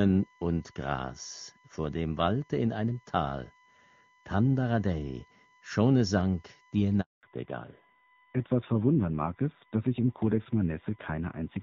und Gras, vor dem Walte in einem Tal. Tandaradei, schone sank dir Nachtegall. Etwas verwundern mag es, dass sich im Codex Manesse keine einzige